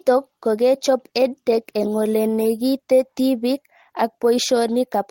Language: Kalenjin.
Nitok ko kechop EdTech eng' ole neg'itee tipik ak poishonik ab